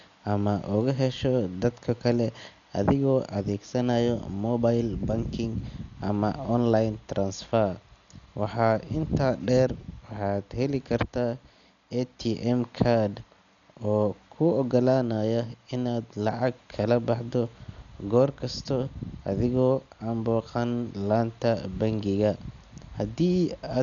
ama uga hesho dad kale adigoo adeegsanaya mobile banking ama online transfer. Waxaa intaa dheer, waxaad heli kartaa ATM card oo kuu oggolaanaya inaad lacag kala baxdo goor kasta adigoo aan booqan laanta bangiga. Haddii aad